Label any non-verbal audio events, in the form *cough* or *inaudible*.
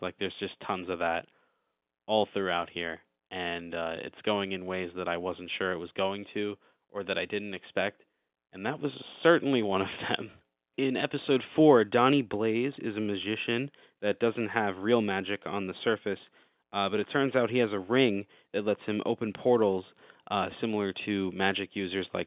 Like there's just tons of that all throughout here. And uh, it's going in ways that I wasn't sure it was going to or that I didn't expect. And that was certainly one of them. *laughs* in episode four, Donnie Blaze is a magician that doesn't have real magic on the surface, uh, but it turns out he has a ring that lets him open portals uh, similar to magic users like